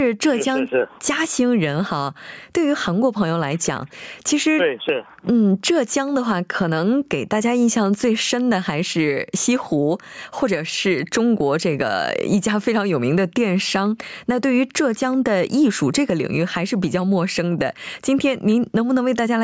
浙江嘉兴人哈。对于韩国朋友来讲，其实对是嗯，浙江的话，可能给大家印象最深的还是西湖，或者是中国这个一家非常有名的电商。那对于浙江的艺术这个领域还是比较陌生的。今天您能不能为大家来